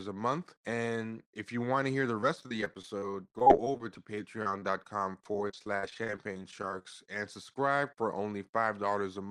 a month. And if you want to hear the rest of the episode, go over to patreon.com forward slash champagne sharks and subscribe for only $5 a